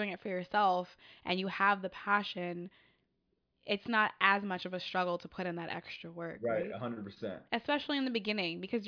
doing it for yourself and you have the passion it's not as much of a struggle to put in that extra work right, 100% especially in the beginning because